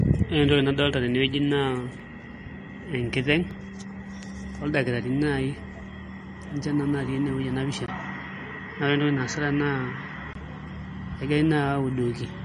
Ore entoki nadolita tenewueji naa enkiteng' oldakitarini naai ninche naa naatii ena pisha naa ore entoki naasita naa egirai naai